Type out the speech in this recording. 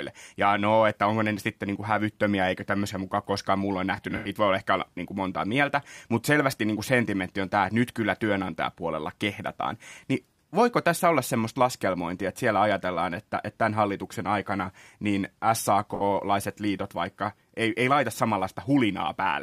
Ja no, että onko ne sitten niin kuin hävyttömiä, eikö tämmöisiä mukaan koskaan mulla on nähty. No siitä voi olla ehkä olla niin kuin montaa mieltä, mutta selvästi niin kuin sentimentti on tämä, että nyt kyllä työnantajapuolella kehdataan. Niin voiko tässä olla semmoista laskelmointia, että siellä ajatellaan, että, että tämän hallituksen aikana niin SAK-laiset liitot vaikka ei, ei laita samanlaista hulinaa päälle?